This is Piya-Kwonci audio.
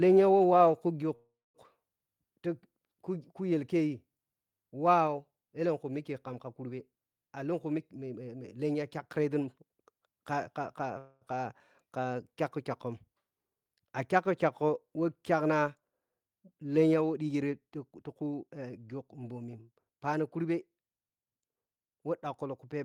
lenya wawa ku jughik tik u kuyel keyi wow lenku mike lam ka kurɓe alunku mike lenya iyakreȝun ka-ka-ka kyakkkykkon a kyakkɔkyakkɔn wo kyakknan lenya wo ɗigui ti tik u jughik ɓhɔmike